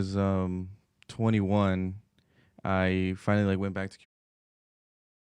um, 21, I finally like went back to community college. So